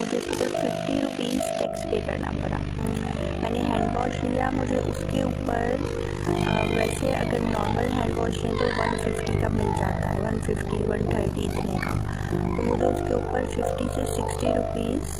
मुझे उसके ऊपर फिफ्टी रुपीज़ टैक्स पे करना पड़ा मैंने हैंड वॉश लिया मुझे उसके ऊपर वैसे अगर नॉर्मल हैंड वॉश लें तो 150 का मिल जाता है 150 थर्टी इतने का तो मुझे उसके ऊपर 50 से 60 रुपीज़